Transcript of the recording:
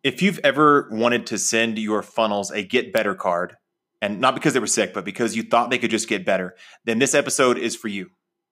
if you've ever wanted to send your funnels a get better card, and not because they were sick, but because you thought they could just get better, then this episode is for you.